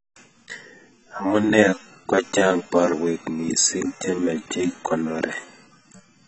amune ko chang' borwek mising' che mechei konore?